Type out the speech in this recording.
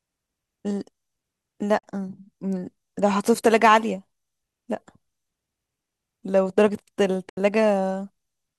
ل- لا م- لو حطيتها في تلاجة عالية لا لو درجة التلاجة